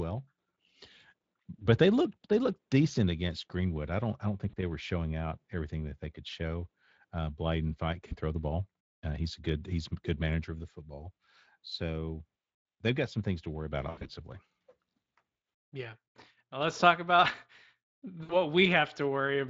well but they looked they looked decent against Greenwood. I don't I don't think they were showing out everything that they could show. Uh, Bladen Fike can throw the ball. Uh, he's a good he's a good manager of the football. So they've got some things to worry about offensively. Yeah. Now let's talk about what we have to worry